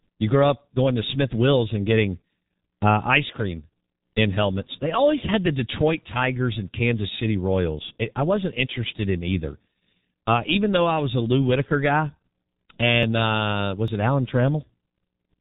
You grow up going to Smith Wills and getting uh, ice cream in helmets. They always had the Detroit Tigers and Kansas City Royals. It, I wasn't interested in either, uh, even though I was a Lou Whitaker guy, and uh, was it Alan Trammell?